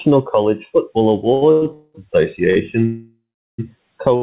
College Football Awards Association